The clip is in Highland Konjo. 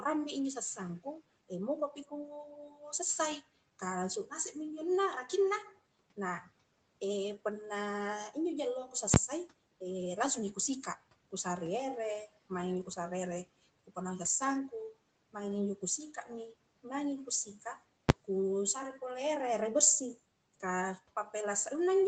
kuramme injo sassangku, mukopi ku sessai, kah sulu ngasemi injo anunaa rakinna, nah injoji alloa ku sassai langsungji kusikat, kusarei ere maingi kusare ere kupanaungi sassangku, maingi injo kusikami, maingi kusika. kusare pole ere, ere bersih, kah pappelas anunna injo